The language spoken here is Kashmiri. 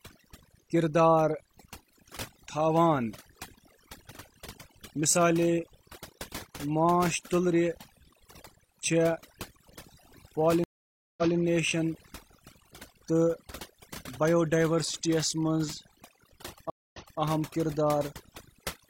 خٲطرٕ مرکزی حیثیت